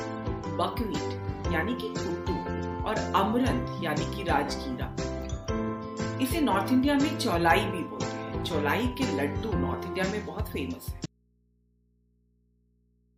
चावल बकवीट यानी कि कुट्टू और अमरंत यानी कि राजगीरा इसे नॉर्थ इंडिया में चौलाई भी बोलते हैं चौलाई के लड्डू नॉर्थ इंडिया में बहुत फेमस है